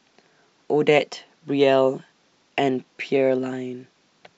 Odette Brielle and Pearline